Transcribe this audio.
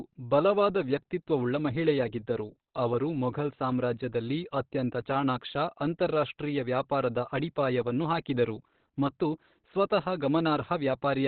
ಬಲವಾದ ವ್ಯಕ್ತಿತ್ವವುಳ್ಳ ಮಹಿಳೆಯಾಗಿದ್ದರು, ಅವರು ಮೊಘಲ್ ಸಾಮ್ರಾಜ್ಯದಲ್ಲಿ ಅತ್ಯಂತ ಚಾಣಾಕ್ಷ ಅಂತಾರಾಷ್ಟ್ರೀಯ ವ್ಯಾಪಾರದ ಅಡಿಪಾಯವನ್ನು ಹಾಕಿದರು ಮತ್ತು ಸ್ವತಃ ಗಮನಾರ್ಹ